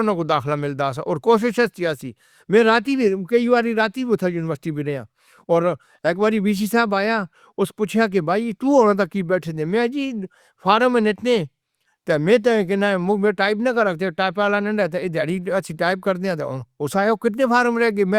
اُن کو داخلہ ملتا تھا اور کوشش چ اسی رات بھی کئی بار رات بھی اُتھے یونیورسٹی میں رہے ہیں اور ایک بار وی سی صاحب آیا۔ اُس نے پوچھا کہ بھائی تُو اِدھر تک کیوں بیٹھے ہیں؟ میں جی فارم بھرتے ہیں تو میں ٹائپ لینا ہے تو یہ سب ٹائپ کر دیا تھا اور سو کتنے فارم لگے۔ میں